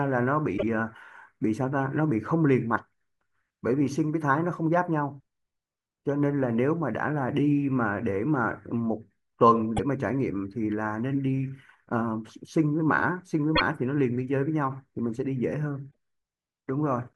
là nó bị ờ, bị sao ta nó bị không liền mạch bởi vì Sinh với Thái nó không giáp nhau cho nên là nếu mà đã là đi mà để mà một tuần để mà trải nghiệm thì là nên đi uh, Sing với Mã Sing với Mã thì nó liền biên giới với nhau thì mình sẽ đi dễ hơn đúng rồi